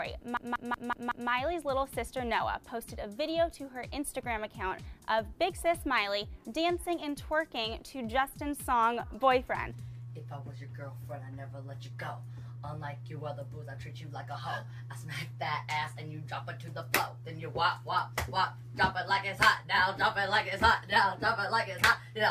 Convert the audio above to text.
Miley's little sister Noah posted a video to her Instagram account of Big Sis Miley dancing and twerking to Justin's song Boyfriend. If I was your girlfriend, I'd never let you go. Unlike you other boos, I treat you like a hoe. I smack that ass and you drop it to the floor. Then you wop, wop, wop, Drop it like it's hot now, drop it like it's hot now, drop it like it's hot now,